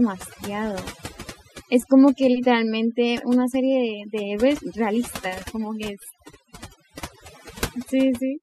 demasiado. Es como que literalmente una serie de, de héroes realistas, como que es. Sí, sí.